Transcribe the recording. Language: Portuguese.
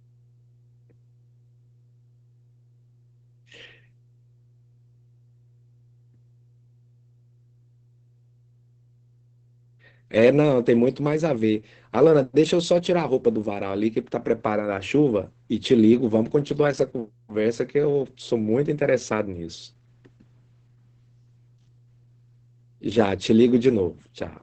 é, não, tem muito mais a ver. Alana, deixa eu só tirar a roupa do varal ali, que tá preparando a chuva, e te ligo. Vamos continuar essa conversa, que eu sou muito interessado nisso. Já, te ligo de novo. Tchau.